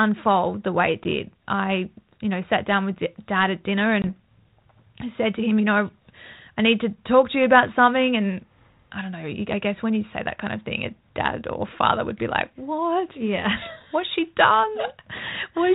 unfold the way it did. I, you know, sat down with d- dad at dinner and I said to him, you know, I need to talk to you about something. And I don't know, I guess when you say that kind of thing, a dad or father would be like, what? Yeah. What's she done? what has